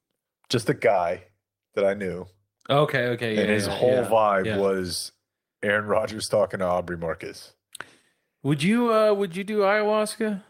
Just a guy that I knew. Okay, okay. And yeah, his yeah, whole yeah, vibe was Aaron Rodgers talking to Aubrey Marcus. Would you uh would you do ayahuasca?